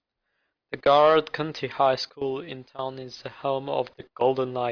The Garrard County High School in town is the home of the "Golden